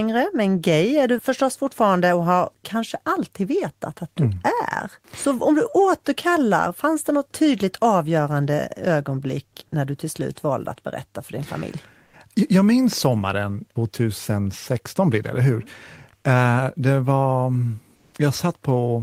längre, men gay är du förstås fortfarande och har kanske alltid vetat att du mm. är. Så om du återkallar, fanns det något tydligt avgörande ögonblick när du till slut valde att berätta för din familj? Jag minns sommaren 2016, blir det, eller hur? Eh, det var... Jag satt på,